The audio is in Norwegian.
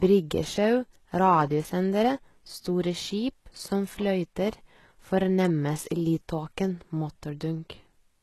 Bryggesjau, radiosendere, store skip som fløyter fornemmes i lydtåken, motordunk.